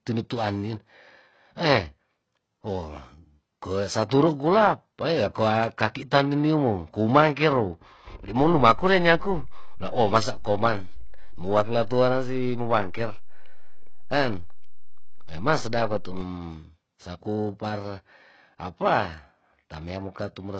tinutuan muin heeh saturu kula pae koa kakitan ninumu pumang kero nimu lumakure ne nyaku lao masa koman muangkelanatusi muwangker en memang sedap katuum saku par apa tame mo katu malas